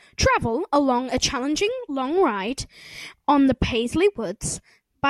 travel along a challenging long ride on the Paisley Woods